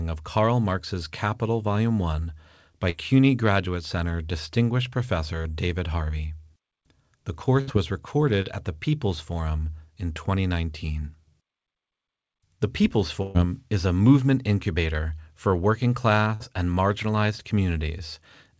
of Karl Marx's Capital Volume 1 by CUNY Graduate Center Distinguished Professor David Harvey. The course was recorded at the People's Forum in 2019. The People's Forum is a movement incubator for working class and marginalized communities